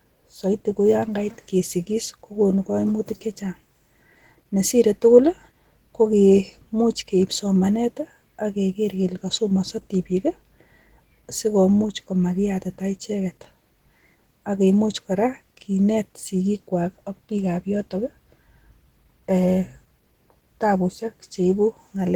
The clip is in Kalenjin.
soiti ko yon kait kokonu koimutik che chang, nesire tuukul lii ko gee much keib somanet tii ak keker kele kosomoso tibik kii sikomuch komakiyatita icheket ak kimuch koraa kinet sikik kwak ak bikap yoton kii ee tabushek cheibu ngalek